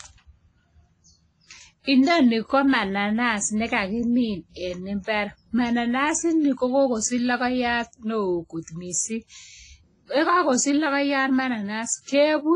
Inoni komananas nekakimin en imbaar. Mananas ini kokosich logoyaat newoo kot missing. Yekokosich logoyaat bananas, keebut